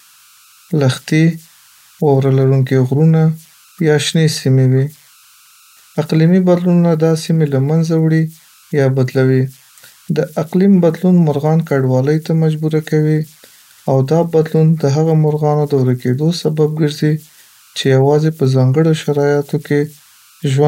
لښتي، واوره‌لرونکي غرونه یا شنې سیمې وي .اقلیمي بدلون دا سیمې له منځه وړي یا بدلوي .د اقلیم بدلون مرغان کډوالۍ ته مجبوره کوي او دا بدلون د هغو مرغانو د ورکېدو سبب ګرځي چې یواځې په ځانګړو شرایطو کې ژوند